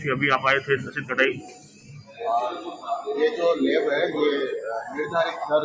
थी अभी आप आए थे रसीद कटाई ये जो लेब है ये निर्धारित दर